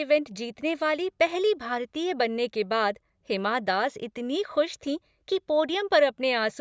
event जीतने वाली पहली भारतीय बनने के बाद हिमा दास इतनी खुश थीं कि पोडियम पर अपने आंसू